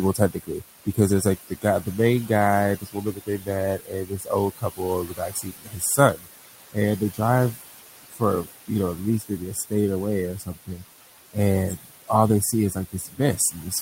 people technically because there's like the guy, the main guy, this woman that they met, and this old couple in the backseat and his son, and they drive for you know at least maybe a state away or something, and all they see is like this mist and this